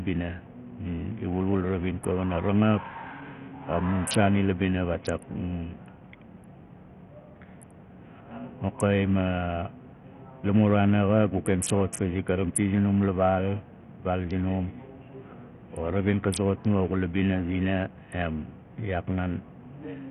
bina di wulwul ravin wana rangap ma mun saan ila bina waatak okai ma la muraana xa gu ken soxot fa eizik a ramti sinum la vaal vaal sinum o ramti xa soxot nuwa xula bina zina em